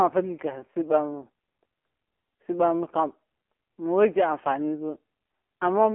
peri damuwa sibamunin sibanun kham mu wiji anfaninzu amma